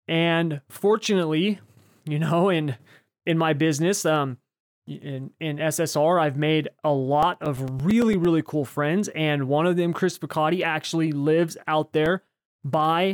And fortunately, you know, in in my business, um, in in SSR, I've made a lot of really really cool friends, and one of them, Chris Picotti, actually lives out there by